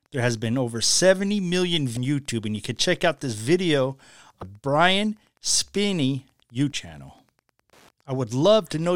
There has been over 70 million on YouTube, and you can check out this video Brian Spinney YouTube channel. I would love to know